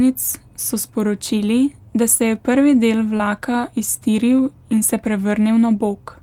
so sporočili, da se je prvi del vlaka iztiril in se prevrnil na bok.